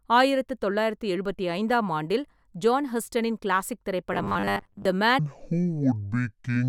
ஆயிரத்து தொள்ளாயிரத்தி எழுபத்தி ஐந்து ஆண்டில், ஜான் ஹஸ்டனின் கிளாசிக் திரைப்படமான the man who would be king